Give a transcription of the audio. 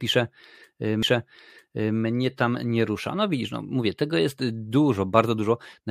pisze, y, mnie tam nie rusza. No widzisz, no mówię, tego jest dużo, bardzo dużo.